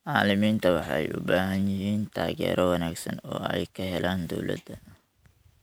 Macalimiinta waxay u baahan yihiin taageero wanaagsan oo ay ka helaan dowladda.